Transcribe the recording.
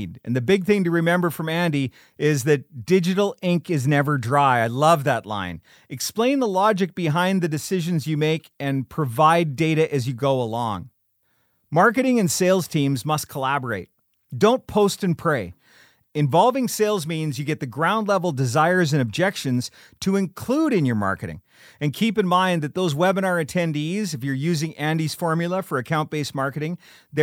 And the big thing to remember from Andy is that digital ink is never dry. I love that line. Explain the logic behind the decisions you make and provide data as you go along. Marketing and sales teams must collaborate. Don't post and pray. Involving sales means you get the ground level desires and objections to include in your marketing. And keep in mind that those webinar attendees, if you're using Andy's formula for account based marketing, they're